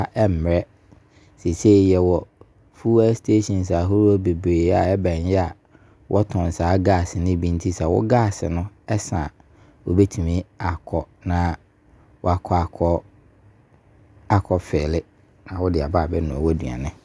mmerɛ. Seisei yɛwɔ fuel stations ahoroɔ bebree a ɛbene yɛ a wɔtɔn saa gas no bi. Nti sɛ wo gas no ɛsan a wobɛtumi akɔ na woakɔ akɔ filli na wo de aba abɛ noa w'aduane